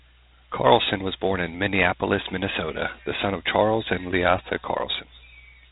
Carlson was born in Minneapolis, Minnesota, the son of Charles and Leatha Carlson.